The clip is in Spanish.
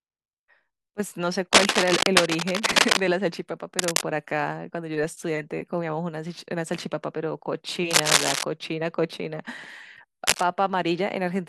Pues no sé cuál será el, el origen de la salchipapa, pero por acá, cuando yo era estudiante, comíamos una, salch- una salchipapa, pero cochina, o sea, cochina, cochina. Papa amarilla, en Argentina